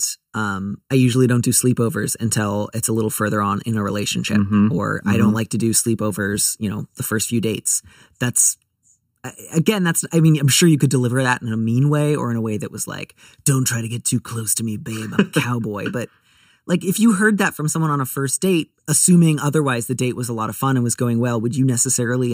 um, i usually don't do sleepovers until it's a little further on in a relationship mm-hmm. or mm-hmm. i don't mm-hmm. like to do sleepovers you know the first few dates that's again that's i mean i'm sure you could deliver that in a mean way or in a way that was like don't try to get too close to me babe i'm a cowboy but like if you heard that from someone on a first date assuming otherwise the date was a lot of fun and was going well would you necessarily